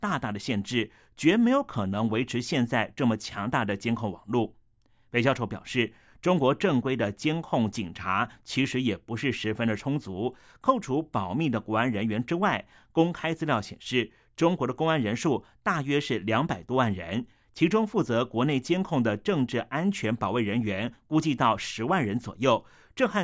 大大的限制，绝没有可能维持现在这么强大的监控网络。北教授表示，中国正规的监控警察其实也不是十分的充足，扣除保密的国安人员之外，公开资料显示，中国的公安人数大约是两百多万人。其中负责国内监控的政治安全保卫人员估计到十万人左右，这和